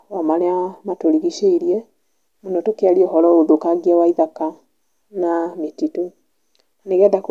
wa marĩa matũrigicĩrie mũno tũkĩaria ũndũ wa ũthũkangia wa ithaka na {pause]mĩtitũ nĩgetha